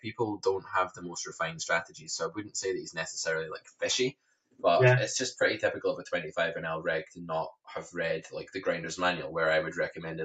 people don't have the most refined strategies, so I wouldn't say that he's necessarily like fishy. But yeah. it's just pretty typical of a twenty five NL reg to not have read like the grinder's manual, where I would recommend